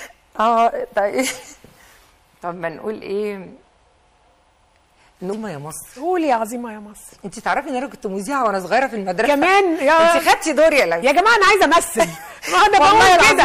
اه طيب طب ما نقول ايه نقول عظيمه يا مصر قولي يا عظيمه يا مصر انت تعرفي ان انا كنت مذيعه وانا صغيره في المدرسه كمان يا انت خدتي دوري يا لميس يا جماعه انا عايزه امثل ما انا بقول كده